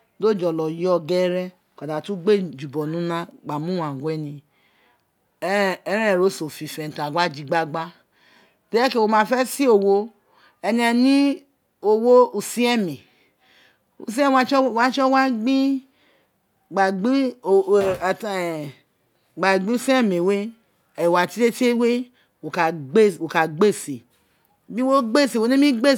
di jolo yo yere wo ka datu gbeu jubogho in wa gla mu uwan ghe gba mu ni eren eroso fifen ta gba je igbagba derek wo ma de se owo ene ne owo isiemi isiemi wo wa tsi gua gbe isiemi we ewa tie tietietie we wo ka gba wo ka gba se biri wo gba se wo nemi gbe